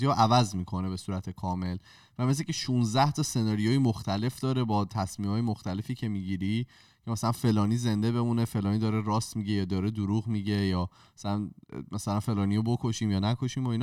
رو عوض میکنه به صورت کامل و مثل که 16 تا سناریوی مختلف داره با تصمیم های مختلفی که میگیری که مثلا فلانی زنده بمونه فلانی داره راست میگه یا داره دروغ میگه یا مثلا مثلا فلانی رو بکشیم یا نکشیم و اینا